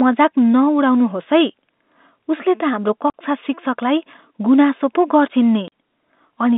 मजाक नउडाउनुहोस् है । उसले त हाम्रो कक्षा शिक्षकलाई गुनासो पो गर्छिन् नि अनि